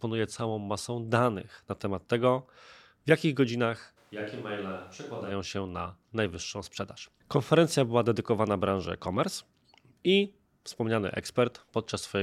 dysponuje całą masą danych na temat tego, w jakich godzinach jakie maile przekładają się na najwyższą sprzedaż. Konferencja była dedykowana branży e-commerce i wspomniany ekspert podczas swojego